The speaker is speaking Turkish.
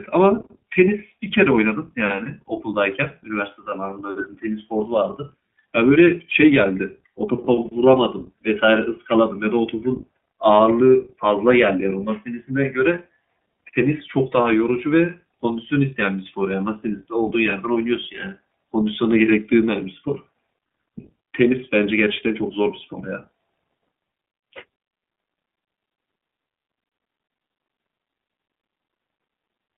ama tenis bir kere oynadım yani okuldayken. Üniversite zamanında bizim tenis kortu vardı. Ya böyle şey geldi. O topa vuramadım vesaire ıskaladım ya da o topun ağırlığı fazla geldi. Yani o masa tenisine göre tenis çok daha yorucu ve kondisyon isteyen bir spor. Yani masa tenisinde olduğun yerden oynuyorsun yani. Kondisyona gerek duymayan bir spor. Tenis bence gerçekten çok zor bir spor ya.